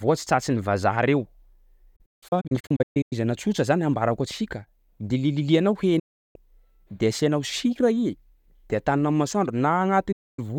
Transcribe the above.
mivoatry tratry ny vazaha reo fa gny fomba hitehirizana tsotsa zany ambarako antsika de lilililianao hena de asianao sira i de atanina am'masoandro na agnatin'ny